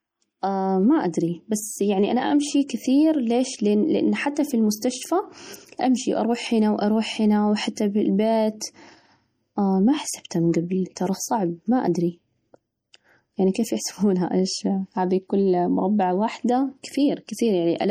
ما أدري، بس يعني أنا أمشي كثير، ليش؟ لأن لأن حتى في المستشفى أمشي أروح هنا وأروح هنا، وحتى بالبيت ما حسبتها من جبل ترى صعب، ما أدري يعني كيف يحسبونها؟ إيش هذي كل مربع وحدة? كثير كثير، يعني